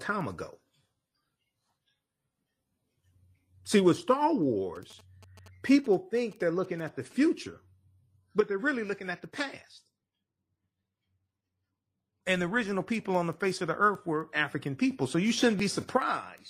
time ago. See, with Star Wars, people think they're looking at the future, but they're really looking at the past. And the original people on the face of the earth were African people. So you shouldn't be surprised